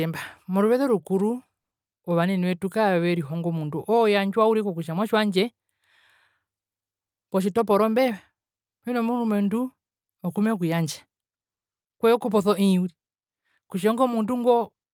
moruveze orukuru ovanene vetu kaaverihongo mundu ooyandjwa uriri kokutja mwatje wandje potjitoporo mbee peno murumendu okumekuyandja kwee okuposa o ii kutja ingo mundu ngo